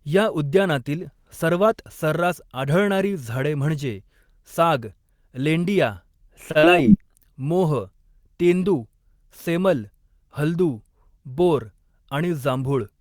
या उद्यानातील सर्वात सर्रास आढळणारी झाडे म्हणजे साग, लेंडिया, सलाई, मोह, तेंदू, सेमल, हलदू, बोर आणि जांभूळ.